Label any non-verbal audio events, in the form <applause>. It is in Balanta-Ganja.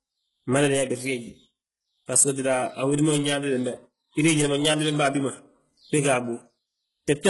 Mma raati fiiñe, bbas títa a wédi ma unyaa bi bembe, giriijina ma nyaanti bembe a bi ma. Be ga a bów, <noise> te bjasi